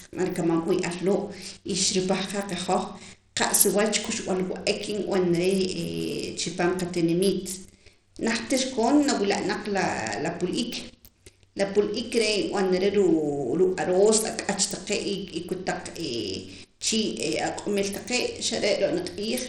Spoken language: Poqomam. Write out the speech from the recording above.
na rikamanb'ee ar loo' y xrupahqaa qajoj qa'sa wach k'uxb'al wa'ak nb'anara chi paam qatinimiit najtir koon nawila' naq la pul'ik la pul'ik re' nb'anara ruu' ruu' aroos ak'ach taqee' y kotaq chii' aq'omil taqee' xare' ro'na q'iij